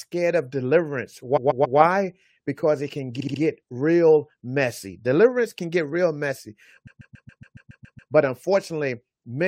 scared of deliverance why because it can get real messy deliverance can get real messy but unfortunately